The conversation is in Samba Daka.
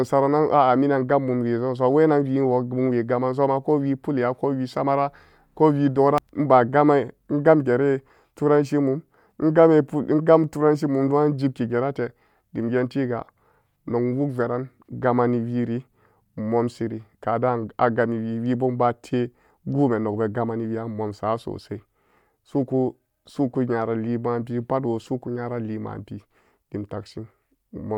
saranan a'a miran gam mumme beenso wenan wenan we enwo mumwe gamansoma kowil palia ko wii samara ko wii dora enba game engam gere turanci mum engame, egam turanci mum engame turanci mum gong ejipki gerate dim geenti ga nong wuge veran gamani wiri enmomsiri kadaan agammiwi webe enbate gwume nogbe gamani wiian enmomsa sosai su'uka su'uku nyara lien ma bien dim tagshin en